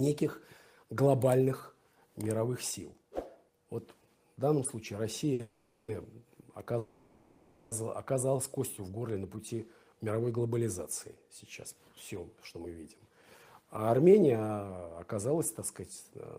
неких глобальных мировых сил. Вот в данном случае Россия оказалась костью в горле на пути мировой глобализации сейчас, все, что мы видим. А Армения оказалась, так сказать,